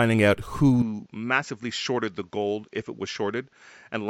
finding out who massively shorted the gold if it was shorted? And